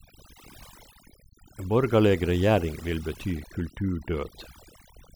Borgarleg regjering vil bety kulturdød.